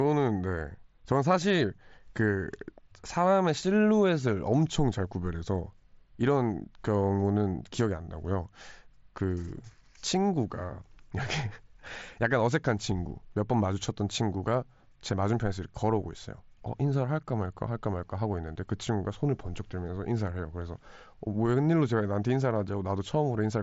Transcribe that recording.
이거는 네. 저는 사실 그 사람의 실루엣을 엄청 잘 구별해서 이런 경우는 기억이 안 나고요. 그 친구가 이렇게 약간 어색한 친구, 몇 번 마주쳤던 친구가 제 맞은편에서 걸어오고 있어요. 어, 인사를 할까 말까 할까 말까 하고 있는데 그 친구가 손을 번쩍 들면서 인사를 해요. 그래서 어, 뭐 웬일로 제가 나한테 인사를 하자고 나도 처음으로 인사를